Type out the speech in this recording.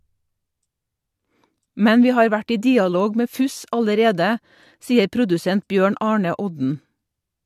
Men vi har vært i dialog med Fuzz allerede, sier produsent Bjørn Arne Odden.